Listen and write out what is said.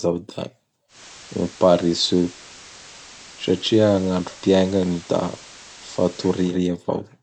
izao da gn Paresseux satria ny androm-piainany da fatoria avao.